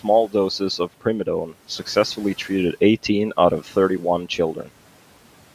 small doses of primidone successfully treated eighteen out of thirty-one children.